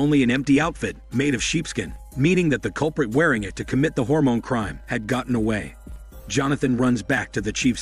only an empty outfit made of sheepskin, meaning that the culprit wearing it to commit the hormone crime had gotten away. Jonathan runs back to the chief's